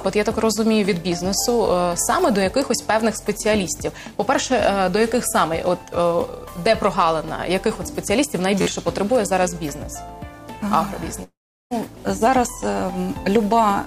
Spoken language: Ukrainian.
я так розумію, від бізнесу саме до якихось певних спеціалістів. По перше, до яких саме от де прогалина, яких от спеціалістів найбільше потребує зараз бізнес? Агробізнес? Ну зараз ем, люба,